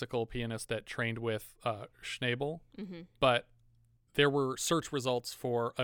pianist that trained with uh, Schnabel, mm-hmm. but there were search results for a